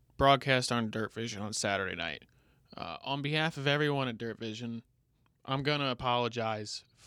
broadcast on Dirt Vision on Saturday night, uh, on behalf of everyone at Dirt Vision, I'm going to apologize